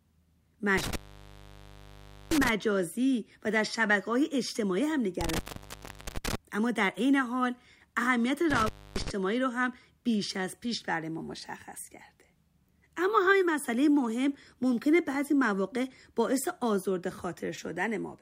مجبور مجازی و در شبکه های اجتماعی هم رو اما در عین حال اهمیت اجتماعی رو هم بیش از پیش برای ما مشخص کرده اما همین مسئله مهم ممکنه بعضی مواقع باعث آزرد خاطر شدن ما